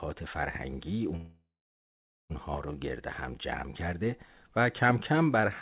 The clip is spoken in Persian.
فرهنگی اونها رو گرد هم جمع کرده و کم کم بر